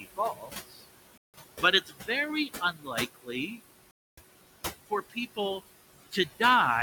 false. But it's very unlikely for people to die